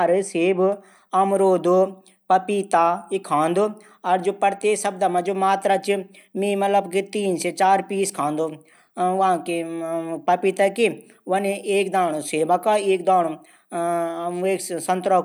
सेब अमरूद पपीता खाःदू। और हप्ता मा जू मात्रा च तीन से चार पीस खांदू। पपीता की एक दाणू सेव क एक संतरा